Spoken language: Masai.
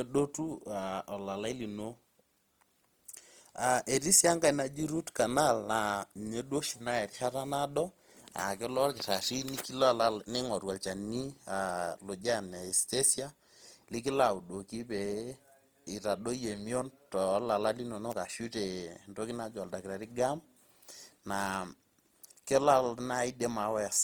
nedotu olalae lino etii si enkae naya erishata naado akeli irkirarin ningoru olchani anaa anaestatia likilo audoku peitadoyio emion tentoki najo oldakitari gum na keidim ayawa